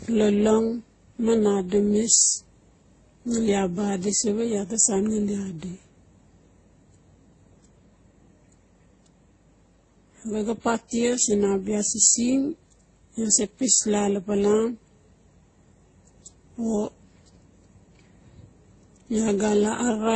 lolong man adamis ngali iaa ba adi sawe iaa ta san ngali adi xapatia siin abia assising iaa se pis lapala o iaa gala ararai